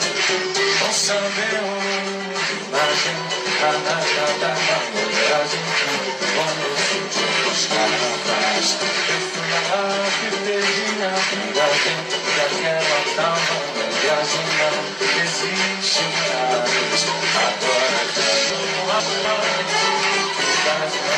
Canada da namoragem, quando surgiu os caras.